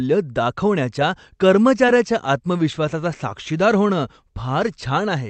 दाखवण्याच्या कर्मचाऱ्याच्या आत्मविश्वासाचा साक्षीदार होणं फार छान आहे.